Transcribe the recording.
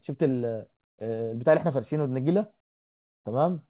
شفت ال آه، البتاع اللي احنا فرشينه النجيله تمام